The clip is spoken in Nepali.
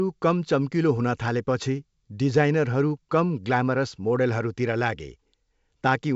कम चम्किलो हुन थालेपछि, डिजाइनरहरू कम ग्लामरस मोडेलहरूतिर लागे, ताकि